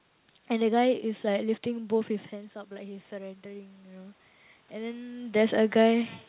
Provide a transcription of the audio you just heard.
and the guy is like lifting both his hands up like he's surrendering you know and then there's a guy